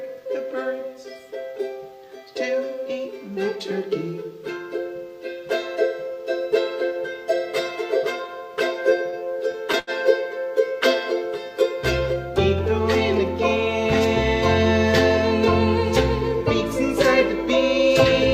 the birds to eat the turkey.